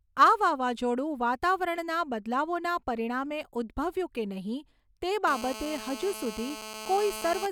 આ વાવાઝોડું વાતાવરણના બદલાવોના પરિણામે ઉદ્દભવ્યું કે નહીં તે બાબતે હજુ સુધી કોઈ